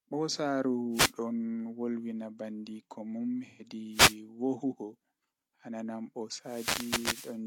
Woofnde ɓe njifti jaɓɓude e ɗooɓe kadi. ɓe waawi jibbine e hoore fittaare e